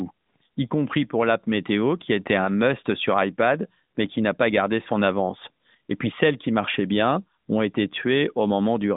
y compris pour l'app météo, qui était un must sur iPad, mais qui n'a pas gardé son avance. Et puis celles qui marchaient bien ont été tuées au moment du